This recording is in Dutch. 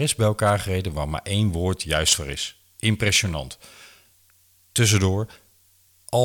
bij elkaar gereden waar maar één woord juist voor is. Impressionant. Tussendoor, als